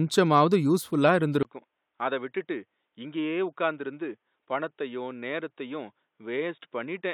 கொஞ்சமாவது யூஸ்ஃபுல்லா இருந்திருக்கும். அத விட்டுட்டு, இங்கேயே உக்காந்திருந்து பணத்தையும் நேரத்தையும் வேஸ்ட் பண்ணிட்டேன்.